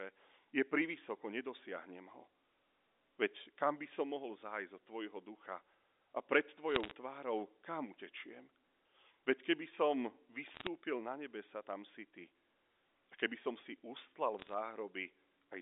Je privysoko, nedosiahnem ho. Veď kam by som mohol zájsť od tvojho ducha a pred tvojou tvárou kam utečiem? Veď keby som vystúpil na nebesa, tam si ty – a keby som si ustlal v záhroby, aj